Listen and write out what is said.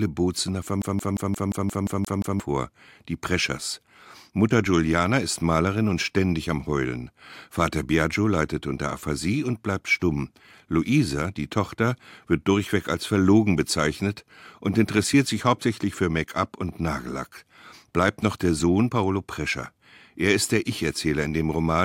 Bozener Familie vor, die Preschers. Mutter Giuliana ist Malerin und ständig am Heulen. Vater Biagio leitet unter Aphasie und bleibt stumm. Luisa, die Tochter, wird durchweg als verlogen bezeichnet und interessiert sich hauptsächlich für Make-up und Nagellack bleibt noch der Sohn Paolo Prescher. Er ist der Ich-Erzähler in dem Roman